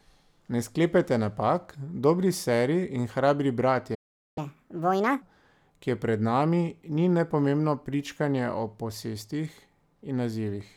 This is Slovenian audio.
Ne sklepajte napak, dobri seri in hrabri bratje, vojna, ki je pred nami, ni nepomembno pričkanje o posestih in nazivih.